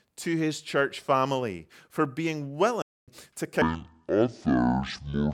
to his church family, for being willing to count others more